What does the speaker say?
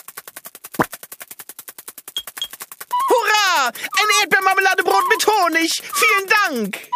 Hurra! Ein Erdbeermarmeladebrot mit Honig. Vielen Dank.